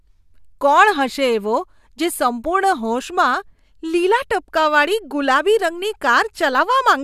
કોણ હશે એવો જે સંપૂર્ણ હોશમાં લીલા ટપકાંવાળી ગુલાબી રંગની કાર ચલાવવા